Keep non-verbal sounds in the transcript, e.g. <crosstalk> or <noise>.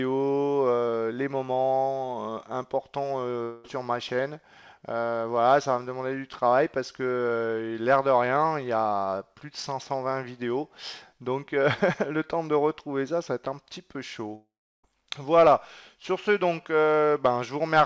vidéos, les moments importants sur ma chaîne. Euh, voilà, ça va me demander du travail parce que euh, l'air de rien, il y a plus de 520 vidéos. Donc euh, <laughs> le temps de retrouver ça, ça va être un petit peu chaud. Voilà. Sur ce, donc, euh, ben, je vous remercie